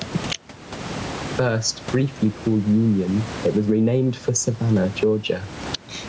First briefly called Union, it was renamed for Savannah, Georgia.